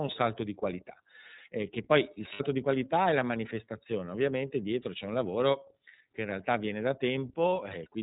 un salto di qualità, eh, che poi il salto di qualità è la manifestazione, ovviamente dietro c'è un lavoro che in realtà viene da tempo, eh, quindi